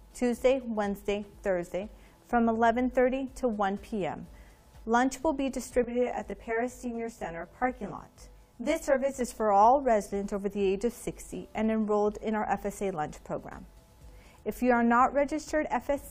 Tuesday, Wednesday, Thursday from 11.30 to 1 p.m Lunch will be distributed at the Perris Senior Center parking lot. This service is for all residents over the age of 60 and enrolled in our FSA lunch program. If you are not registered FSA